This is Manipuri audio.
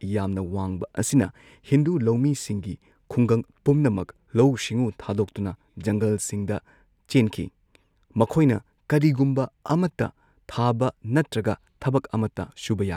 ꯌꯥꯝꯅ ꯋꯥꯡꯕ ꯑꯁꯤꯅ ꯍꯤꯟꯗꯨ ꯂꯧꯃꯤꯁꯤꯡꯒꯤ ꯈꯨꯡꯒꯪ ꯄꯨꯝꯅꯃꯛ ꯂꯧꯎ ꯁꯤꯡꯎ ꯊꯥꯗꯣꯛꯇꯨꯅ ꯖꯪꯒꯜꯁꯤꯡꯗ ꯆꯦꯟꯈꯤ ꯃꯈꯣꯏꯅ ꯀꯔꯤꯒꯨꯝꯕ ꯑꯃꯠꯇ ꯊꯥꯕ ꯅꯠꯇ꯭ꯔꯒ ꯊꯕꯛ ꯑꯃꯠꯇ ꯁꯨꯕ